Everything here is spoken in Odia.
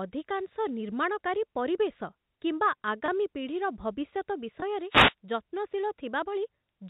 ଅଧିକାଂଶ ନିର୍ମାଣକାରୀ ପରିବେଶ କିମ୍ବା ଆଗାମୀ ପିଢ଼ିର ଭବିଷ୍ୟତ ବିଷୟରେ ଯତ୍ନଶୀଳ ଥିବାଭଳି